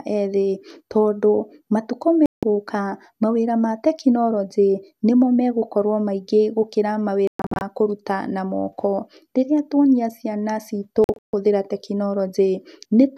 ethĩĩ tondũ matũkũ me gũka, mawĩra ma tekinoloje nĩmo me gũkorwo maingĩ gũkĩra mawĩra ma kũrũta na moko. Rĩrĩa tũonia ciana citũ kũhũthĩra tekinoloje, nĩ